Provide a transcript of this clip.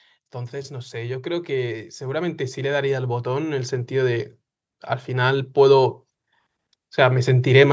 Entonces, no sé, yo creo que seguramente sí le daría el botón en el sentido de, al final puedo, o sea, me sentiré